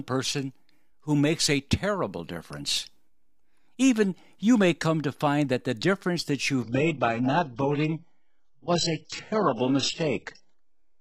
person who makes a terrible difference. Even you may come to find that the difference that you've made by not voting was a terrible mistake.